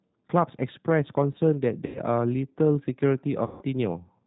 clubs expressed concern that are little security of tenure